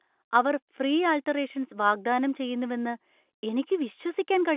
അവർ free alterations വാഗ്ദാനം ചെയ്യുന്നുവെന്ന് എനിക്ക് വിശ്വസിക്കാൻ